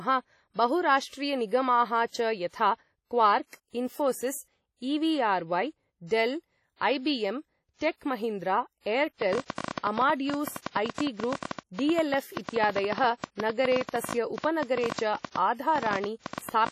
बहुराष्ट्रीयनिगमाः च यथा Quark, Infosys, EVRY, Dell, IBM, Tech Mahindra, Airtel, Amadeus IT group, DLF इत्यादयः नगरे तस्य उपनगरे च आधाराणि